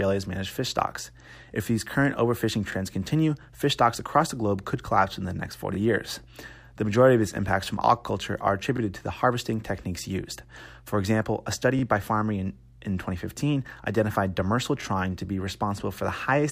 managed fish stocks. If these current overfishing trends continue, fish stocks across the globe could collapse in the next 40 years. The majority of its impacts from aquaculture are attributed to the harvesting techniques used. For example, a study by Farmery in, in 2015 identified demersal trawling to be responsible for the highest